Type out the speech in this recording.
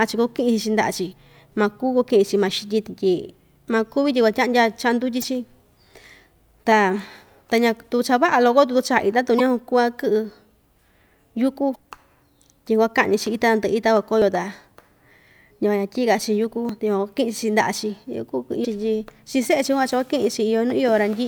Taꞌa‑chi kukiꞌin‑chi chiꞌin ndaꞌa‑chi makuu kukiꞌi‑chi maxityi tyi makuvi tyi kuatyaꞌa‑ndya chaꞌa ndutyi‑chi ta ñaa tu cha vaꞌa loko tyi kuchaa ita‑tun ñakua kuu‑ka kiꞌi yuku tyi kuakaꞌñi‑chi ita tandɨꞌɨ ita kuako‑yo ta yukuan ñatyiꞌika‑chi yuku ta yukuan kuakɨꞌɨ‑chi chiꞌin ndaꞌa‑chi tyi chiꞌin seé‑chi van cha kuakiꞌi‑chi iyo nuu iyo randɨꞌɨ